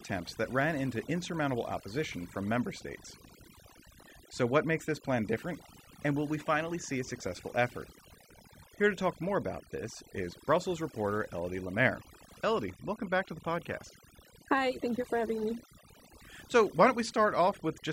attempts that ran into insurmountable opposition from member states. So, what makes this plan different? And will we finally see a successful effort? Here to talk more about this is Brussels reporter Elodie Lamer. Elodie, welcome back to the podcast. Hi, thank you for having me. So, why don't we start off with just